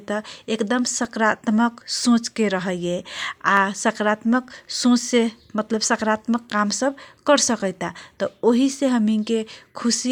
। तह एकदम सकरात्मक सचके रहैये । आ सकरात्मक सोच संकरातमक काम सब कर सकैता तह ओहिनसे हमैनके खुसी